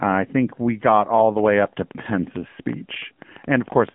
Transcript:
Uh, I think we got all the way up to Pence's speech, and of course, the